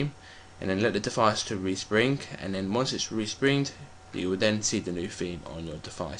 and then let the device to respring and then once it's respringed you will then see the new theme on your device